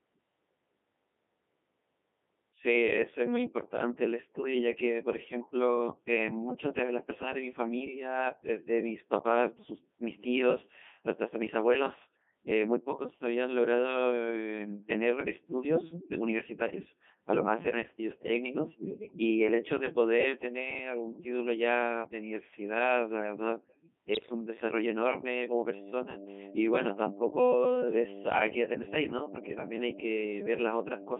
Sí, eso es muy importante el estudio, ya que, por ejemplo, eh, muchas de las personas de mi familia, eh, de mis papás, sus- mis tíos, hasta, hasta mis abuelos, eh, muy pocos habían logrado eh, tener estudios universitarios, a lo más eran estudios técnicos, y el hecho de poder tener un título ya de universidad, la verdad, es un desarrollo enorme como persona. Y bueno, tampoco es, hay que detenerse ahí, ¿no? Porque también hay que ver las otras cosas